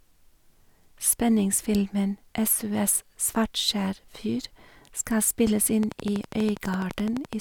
Spenningsfilmen "SOS - Svartskjær fyr" skal spilles inn i Øygarden i